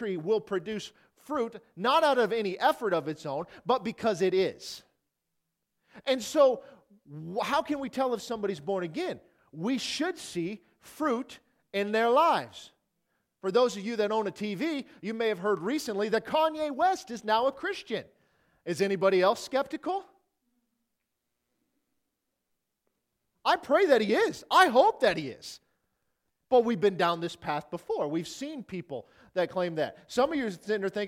tree will produce fruit, not out of any effort of its own, but because it is. And so, how can we tell if somebody's born again? We should see fruit in their lives. For those of you that own a TV, you may have heard recently that Kanye West is now a Christian. Is anybody else skeptical? I pray that he is. I hope that he is. But we've been down this path before. We've seen people that claim that. Some of you are sitting there thinking,